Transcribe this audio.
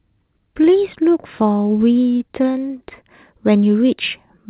please look for Wilton when you reach